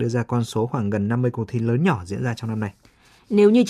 đưa ra con số khoảng gần 50 cuộc thi lớn nhỏ diễn ra trong năm nay. Nếu như